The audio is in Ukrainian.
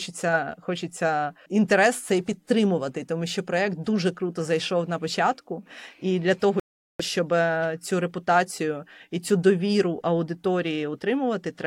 хочеться хочеться інтерес цей підтримувати, тому що проект дуже круто зайшов на початку. І для того, щоб е, цю репутацію і цю довіру аудиторії утримувати, треба